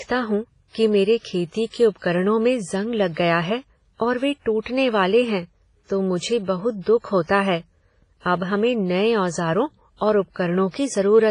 हूँ कि मेरे खेती के उपकरणों में जंग लग गया है और वे टूटने वाले हैं तो मुझे बहुत दुख होता है। अब हमें नए औजारों और उपकरणों की ज़रूरत